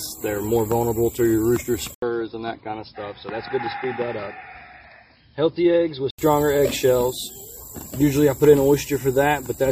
they're more vulnerable to your rooster spurs and that kind of stuff. So that's good to speed that up. Healthy eggs with stronger eggshells. Usually I put in oyster for that, but that's